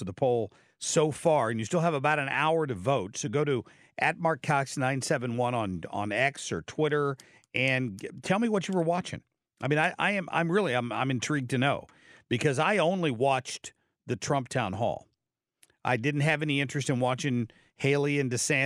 of the poll so far, and you still have about an hour to vote. So go to at Marc Cox nine seven one on on X or Twitter, and tell me what you were watching. I mean, I, I am I'm really I'm I'm intrigued to know because I only watched the Trump town hall. I didn't have any interest in watching Haley and